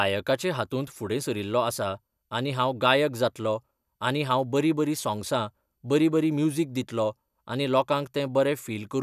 गायकाचे हातूंत फुडें सरिल्लों आसा आनी हांव गायक जातलों आनी हांव बरीं बरीं सोंग्सां, बरी बरी म्युजीक दितलों आनी लोकांक तें बरे फील